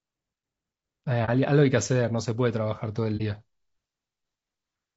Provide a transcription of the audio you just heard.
Eh, al- algo hay que hacer, no se puede trabajar todo el día.